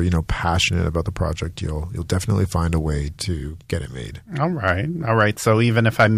you know passionate about the project, you'll you'll definitely find a way to get it made. All right, all right. So even if I